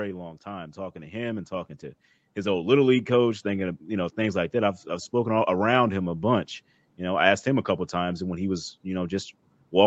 long time. Talking to him and talking to his old little league coach, thinking of, you know things like that. I've I've spoken all, around him a bunch. You know, I asked him a couple times, and when he was you know just walking